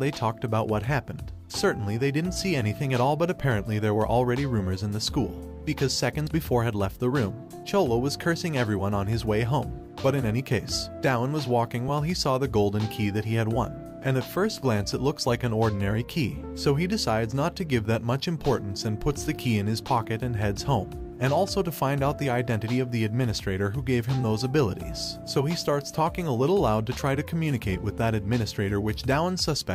they talked about what happened. Certainly they didn't see anything at all but apparently there were already rumors in the school, because seconds before had left the room, Cholo was cursing everyone on his way home. But in any case, Dowan was walking while he saw the golden key that he had won and at first glance it looks like an ordinary key, so he decides not to give that much importance and puts the key in his pocket and heads home and also to find out the identity of the administrator who gave him those abilities. So he starts talking a little loud to try to communicate with that administrator which Dowen suspects